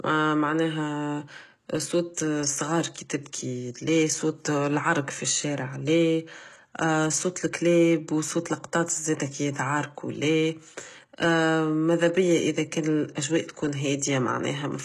معناها صوت الصغار كي تبكي ولا صوت العرك فالشارع صوت الكلاب زادا القطط كي بتعاركو لا مدابيا اذا كان الأجواء تكون هاذية معناها مافما